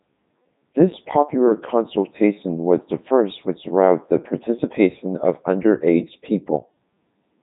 This popular consultation was the first which allowed the participation of under-age people.